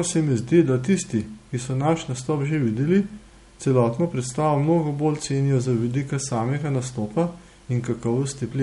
se mi zdi, da tisti, ki so naš nastop že videli, celotno predstavo mnogo bolj cenijo z vidika samega nastopa in kakovosti